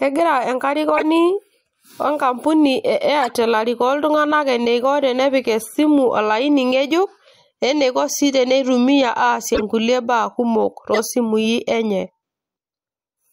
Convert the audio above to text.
Kegira enkarikoni o enkampuni e airtel arikoo iltung'anak eneiko tenepik esimu olaini ng'ejuk eneiko sii teneitumiyia aasie inkulie baa kumok toosimui enye.